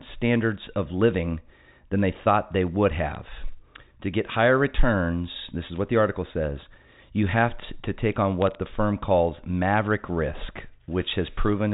standards of living than they thought they would have. To get higher returns, this is what the article says, you have to take on what the firm calls maverick risk, which has proven